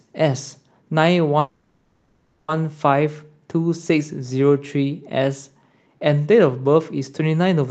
S nine one five two six zero three S and date of birth is twenty nine